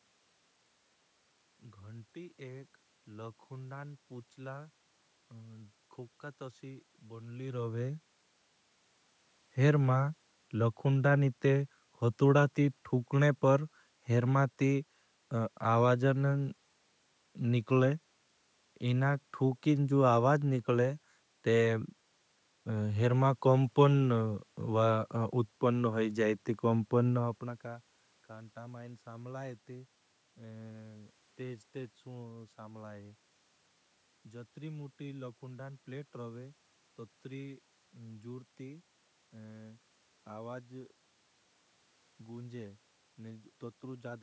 घंटी एक लखुन्डान पूछला खुककत असी बनली रोवे। हेर मा लखुन्डान इते हतुडा ती ठूकने पर हेर मा ती आवाजन निकले। इना ठूकिन जू आवाज निकले। हेर मा कौंपन उत्पन होई जायती, कौंपन अपना कांटा माईन सामलायती तेज़ तेज़ सुं सामलाये। जोतरी मुटी लखुन्डान प्लेट रोवे, तोतरी जूरती आवाज गुंजे, तोतरी ज़्यादा